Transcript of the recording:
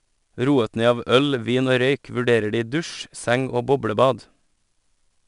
Roet ned av øl, vin og røyk vurderer de dusj, seng og boblebad.